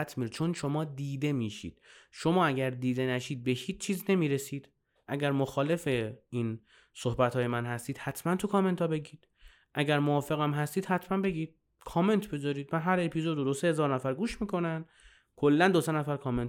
میره چون شما دیده میشید شما اگر دیده نشید به هیچ چیز نمیرسید اگر مخالف این صحبت های من هستید حتما تو کامنت ها بگید اگر موافقم هستید حتما بگید کامنت بذارید من هر اپیزود رو سه هزار نفر گوش میکنن کلا دو سه نفر کامنت